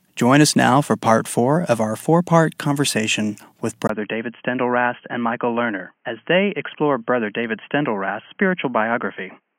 Join us now for part four of our four part conversation with Brother David Steindl-Rast and Michael Lerner as they explore Brother David Steindl-Rast's spiritual biography.